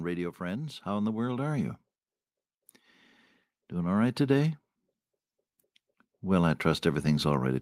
radio friends. How in the world are you? Doing all right today? Well, I trust everything's all right